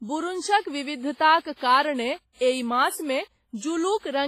बुरुंशक विविधताक कारणेँ एहि मासमे ज़ुलुक